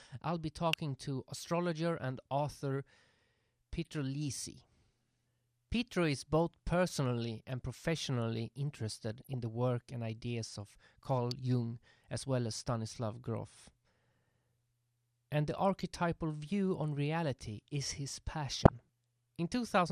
I'll be talking to astrologer and author Peter Lisi. Peter is both personally and professionally interested in the work and ideas of Carl Jung as well as Stanislav Grof. And the archetypal view on reality is his passion. In